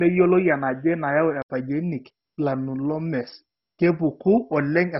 meyioloi enaje nayau epyogenic granulomase, kepuku oleng